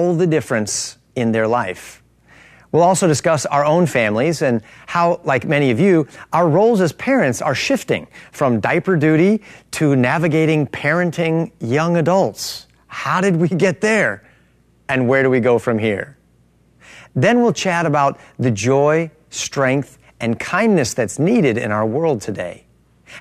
the difference in their life. We'll also discuss our own families and how, like many of you, our roles as parents are shifting from diaper duty to navigating parenting young adults. How did we get there? and where do we go from here? Then we'll chat about the joy, strength, and kindness that's needed in our world today.